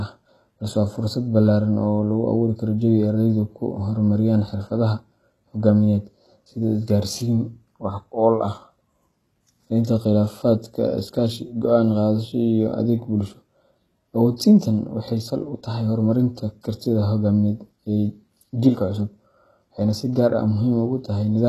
ah, balse waa fursad ballaaran oo loo abuuro jawi ay ardaydu ku horumariyaan xirfadaha hoggaamineed sida isgaarsiin wax-ku-ool ah, xalinta khilaafaadka, iskaashi, go’aan qaadasho, iyo adeeg bulsho. Awood-siintan waxay sal u tahay horumarinta kartida hogaamineed ee jiilka cusub, waxayna si gaar ah muhiim ugu tahay